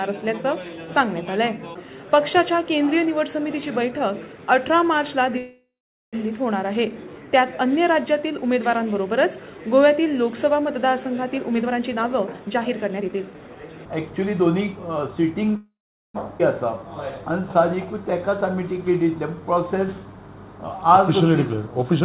असल्याचं सांगण्यात आलंय पक्षाच्या केंद्रीय निवड समितीची बैठक अठरा मार्चला दिल्लीत होणार आहे त्यात अन्य राज्यातील उमेदवारांबरोबरच गोव्यातील लोकसभा मतदारसंघातील उमेदवारांची नावं जाहीर करण्यात येतील ॲक्च्युली दोन्ही सिटींग आसा आनी साहजिकूच तेकाच आमी टिकेट दिले प्रोसेस आज ऑफिशियली